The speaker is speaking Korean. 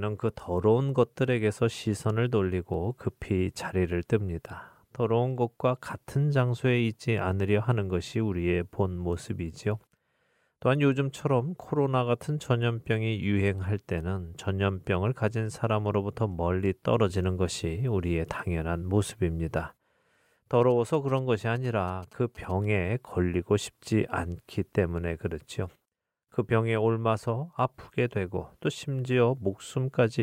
그 더러운 것들에게서 시선을 돌리고 급히 자리를 뜹니다. 더러운 것과 같은 장소에 있지 않으려 하는 것이 우리의 본 모습이지요. 또한 요즘처럼 코로나 같은 전염병이 유행할 때는 전염병을 가진 사람으로부터 멀리 떨어지는 것이 우리의 당연한 모습입니다. 더러워서 그런 것이 아니라 그 병에 걸리고 싶지 않기 때문에 그렇지요. 그 병에 옮아서 아프게 되고 또 심지어 목숨까지